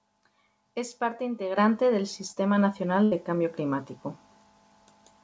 Es parte integrante del Sistema Nacional de Cambio Climático.